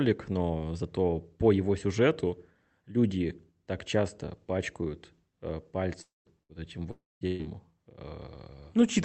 ролик, но зато по его сюжету люди так часто пачкают э, пальцы вот этим всем ну, читасом.